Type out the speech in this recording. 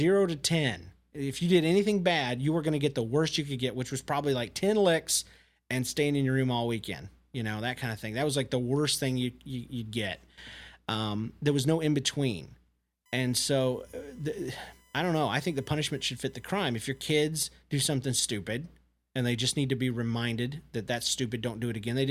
zero to ten. If you did anything bad, you were going to get the worst you could get, which was probably like ten licks and staying in your room all weekend, you know, that kind of thing. That was like the worst thing you, you would get. Um, there was no in between, and so uh, the, I don't know. I think the punishment should fit the crime. If your kids do something stupid, and they just need to be reminded that that's stupid. Don't do it again. They